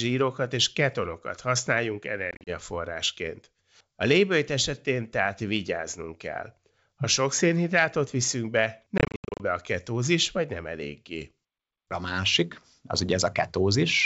zsírokat és ketonokat használjunk energiaforrásként. A lébőjt esetén tehát vigyáznunk kell. Ha sok szénhidrátot viszünk be, nem indul be a ketózis, vagy nem eléggé. A másik, az ugye ez a ketózis,